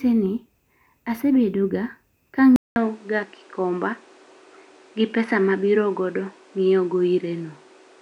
ni asebedo ga kang'iewo ga Gikomba gi pesa mabiro godo ngiewo go ire no.